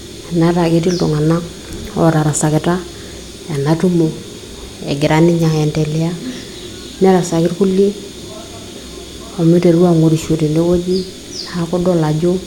anaata aketii iltung'anak otaraskita ena tumo egira ninye aendelea nerasaki irkulie omiteru ang'orisho tenewueji naku idol ajo